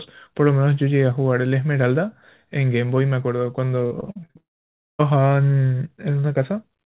Por lo menos yo llegué a jugar el Esmeralda en Game Boy, me acuerdo cuando trabajaba en, en una casa